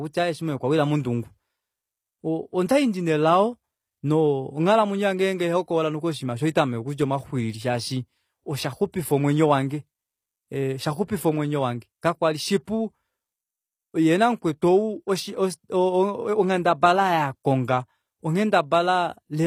kutya aaye simon okwawila mondungu o o okwali ndina elao nonghalamwenyo yange ngenge haihokolola oshinima aasho ohandi tameke okudja omaxwilili shaashi oshaxupifa omwenyo wange ee oshaxupifa omwenyo wange kakwali shipu yee namukwetu ou onghendabala oyo akonga onghendabala